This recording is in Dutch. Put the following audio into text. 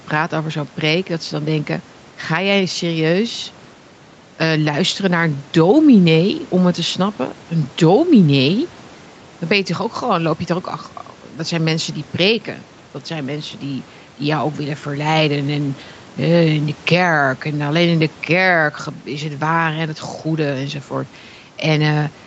praat, over zo'n preek, dat ze dan denken: ga jij serieus eh, luisteren naar een dominee om het te snappen? Een dominee? Dan ben je toch ook gewoon, loop je toch ook. Ach, dat zijn mensen die preken. Dat zijn mensen die, die jou ook willen verleiden. En eh, in de kerk. En alleen in de kerk is het ware en het goede enzovoort. En